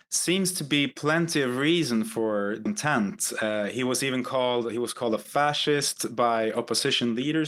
seems to be plenty of reason for discontent. Uh, he was even called he was called a fascist by opposition leaders